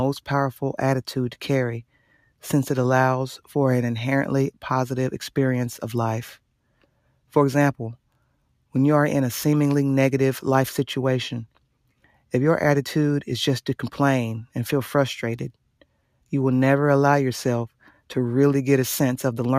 most powerful attitude to carry since it allows for an inherently positive experience of life. For example, when you are in a seemingly negative life situation, if your attitude is just to complain and feel frustrated, you will never allow yourself to really get a sense of the